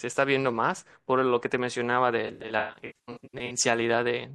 se está viendo más por lo que te mencionaba de, de la exponencialidad de,